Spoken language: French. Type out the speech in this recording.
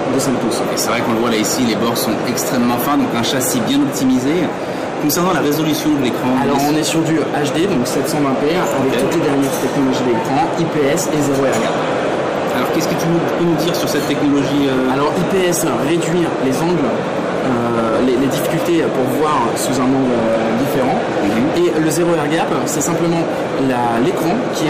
de 5 pouces. Et c'est vrai qu'on le voit là ici, les bords sont extrêmement fins, donc un châssis bien optimisé. Concernant la résolution de l'écran Alors on est sur du HD, donc 720p, avec toutes les dernières technologies d'écran, IPS et 0 Alors qu'est-ce que tu peux nous dire sur cette technologie euh Alors IPS hein, réduire les angles, euh, les, difficultés pour voir sous un angle euh, différent. Mhm. Et le zéro air gap, c'est simplement l'écran qui est